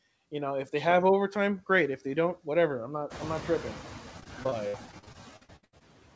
You know, if they have overtime, great. If they don't, whatever. I'm not I'm not tripping. But